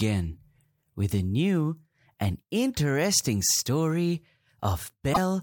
again with a new and interesting story of Belle